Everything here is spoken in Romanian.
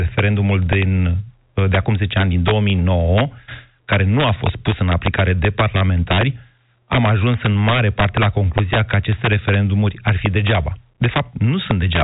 referendumul din, uh, de acum 10 ani, din 2009, care nu a fost pus în aplicare de parlamentari, am ajuns în mare parte la concluzia că aceste referendumuri ar fi degeaba. De fapt, nu sunt degeaba.